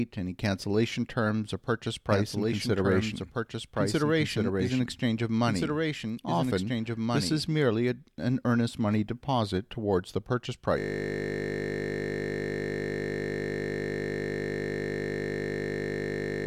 any cancellation terms, a purchase price, and consideration. Consideration is an exchange of money. Often, this is merely a, an earnest money deposit towards the purchase price.